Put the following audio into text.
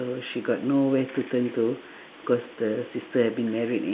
she got nowhere to turn to because the sister have been married and